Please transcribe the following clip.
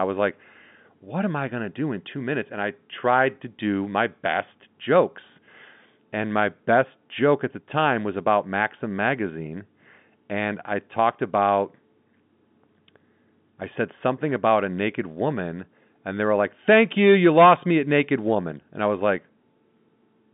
was like, What am I going to do in two minutes? And I tried to do my best jokes and my best joke at the time was about Maxim magazine. And I talked about, I said something about a naked woman. And they were like, Thank you, you lost me at naked woman. And I was like,